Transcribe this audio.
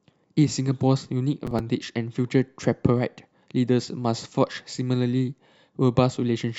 Singapore's unique advantage and future tripartite leaders must forge similarly robust relationships